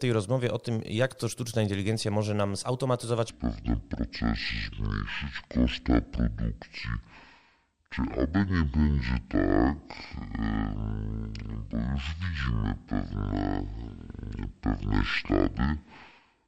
tej rozmowie o tym, jak to sztuczna inteligencja może nam zautomatyzować pewne procesy, zmniejszyć koszta produkcji. Czy aby nie będzie tak, bo już widzimy pewne, pewne ślady,